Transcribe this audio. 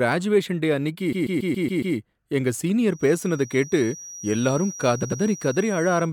graduation day அன்னிக்கு எங்க senior பேசினத கேட்டு எல்லாரும் கதறிக் கதறி அழ